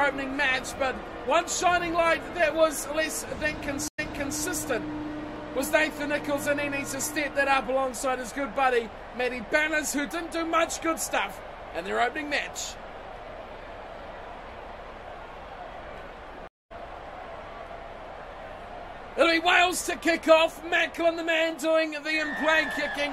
opening match, but one shining light that was less than consistent was Nathan Nicholls, and he needs to step that up alongside his good buddy, Matty Banners, who didn't do much good stuff in their opening match. It'll be Wales to kick off. Macklin, the man doing the in-play kicking.